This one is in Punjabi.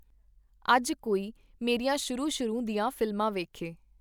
ਅਜ ਕੋਈ ਮੇਰੀਆਂ ਸ਼ੁਰੂ-ਸ਼ੁਰੂ ਦੀਆਂ ਫ਼ਿਲਮਾਂ ਵੇਖੇ.